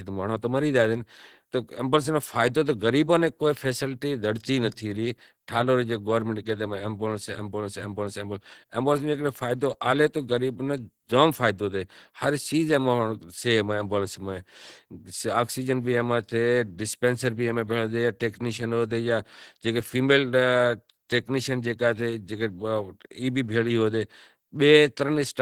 تو مانڑو تو مری زائے۔ ایمبولینس میں غریب ناں کو فائدو نتھی بیزاں ملکاں میں ایمبولینس مانڑاں نیں زام فائدو ڈے، ہیلتھ ٹیکنیشن آکسیجن مطلب ہر وات نو فائدو سے پنڑ اماں رے پاہے غریب مانڑاں نیں کوئی فائدو ناں